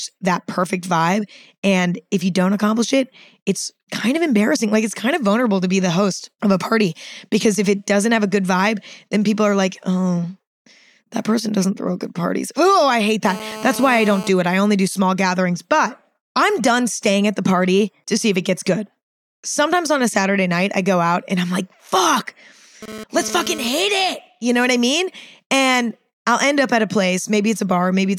that perfect vibe. And if you don't accomplish it, it's kind of embarrassing. Like it's kind of vulnerable to be the host of a party because if it doesn't have a good vibe, then people are like, oh, that person doesn't throw good parties. Oh, I hate that. That's why I don't do it. I only do small gatherings, but I'm done staying at the party to see if it gets good. Sometimes on a Saturday night, I go out and I'm like, fuck, let's fucking hit it. You know what I mean? And I'll end up at a place, maybe it's a bar, maybe it's